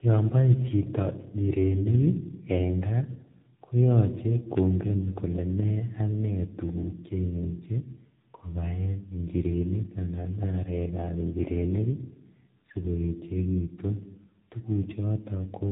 Yon boe choto injirenik en kaa koyoche konai kole nee ak nee tuguk cheyoche kobaen injirenik ana arekab injirenik sikoechekitun tuguchoton